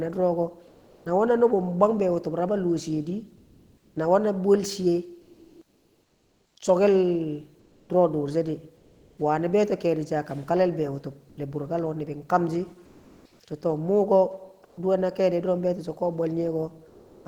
na wuko̱ na nwe na nubu bwang be wutub rab a loh shi ye di na ngwe na bo̱lshi ye cho̱ ke̱l duro̱ dure she di wani̱ beto kenjin a kam kallel be wutub waa burkaloh nibing kal shi so̱ mu ko mung beto kedu mu ko bol nye ko